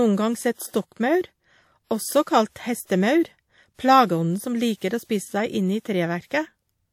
noen gang sett stokkmaur, også kalt hestemaur, plageånden som liker å spise seg inn i treverket?